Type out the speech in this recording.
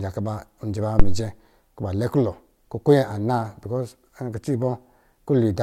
nyaka ba, njɛ ba mijɛ kɔ̄ ba lɛ kulɔ, kɔ̄ ko nyɛ a na because kucɔ ibɔ kulɔ ida